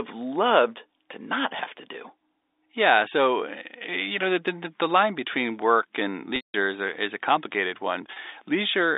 have loved to not have to do. Yeah, so eh, you know the, the, the line between work and leisure is a, is a complicated one. Leisure